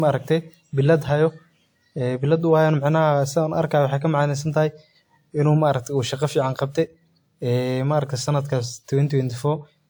ma aragte billad haayo ,ee billlada uu haayo macna waxey ka macnesantahay inuu ma aragte uu shaqa fiican uu qabte ee maaragte sanadkaas twenty twenty four